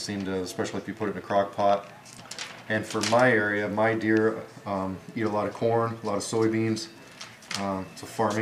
seem to, especially if you put it in a crock pot. And for my area, my deer um, eat a lot of corn, a lot of soybeans. Um, it's a farming